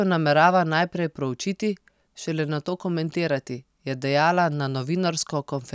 namerava najprej proučiti, šele nato komentirati, je dejala na novinarsko